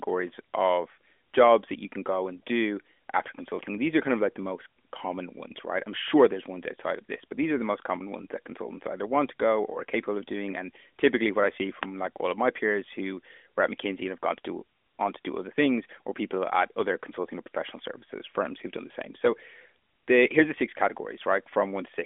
categories of jobs that you can go and do after consulting. These are kind of like the most common ones, right? I'm sure there's ones outside of this, but these are the most common ones that consultants either want to go or are capable of doing. And typically, what I see from like all of my peers who were at McKinsey and have gone to do on to do other things, or people at other consulting or professional services firms who've done the same. So the here's the six categories, right, from one to six.